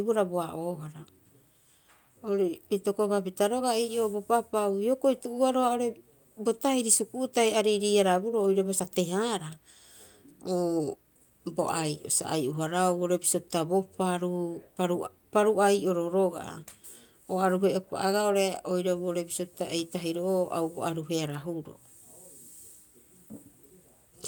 boa'oohara'. Itokopapita roga'a ii'oo bo papau. Hioko'i tu'uoaroha oo'ore bo tahiri suku'u tahi a riirii- haraaboroo oiraba tatehaaraha, bo ai'o, sa ai'o- haraau oo'ore bisio pita bo paru paru ai'oro roga'a, o aruhe'opa agaa oo'ore oirau oo'ore bisio pita eitahiro'oo au aruhearahuroo.